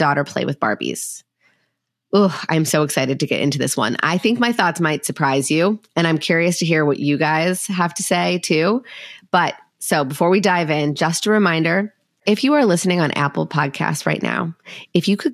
daughter play with Barbies? Oh, I'm so excited to get into this one. I think my thoughts might surprise you, and I'm curious to hear what you guys have to say too. But so before we dive in, just a reminder if you are listening on Apple Podcasts right now, if you could